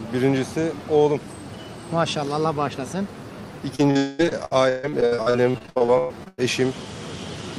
Birincisi oğlum. Maşallah Allah bağışlasın. İkincisi ailem, e, annem, babam, eşim. E,